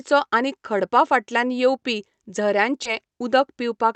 आनी खडपा फाटल्यान येवपी झऱ्याचें उदकपिवपाक